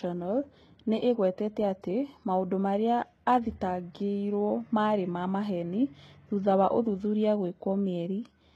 nĩ ĩgwetete atĩ maũndũ marĩa athitangĩirwo maarĩ ma maheeni thutha wa ũthuthuria gwĩkwo mweri